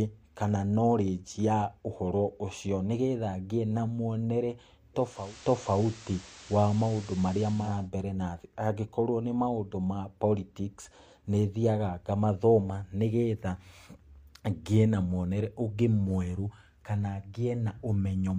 kana knowledge ya ũhoro ũcio. Nĩgetha ngĩe na mwonere tofauti wa maũndũ marĩa marathiĩ nambere. Angĩkorwo nĩ maũndũ ma politics, nĩ thiaga ngamathoma nĩgetha ngĩe na mwonere mwerũ, kana ngĩe na ũmenyo